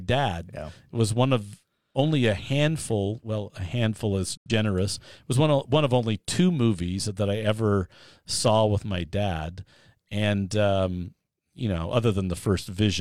dad. Yeah, it was one of only a handful. Well, a handful is generous. It was one of, one of only two movies that I ever saw with my dad, and um, you know, other than the first Vision,